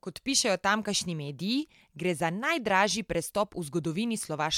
Kot pišejo tamkajšnji mediji, gre za najdražji prestop v zgodovini slovaške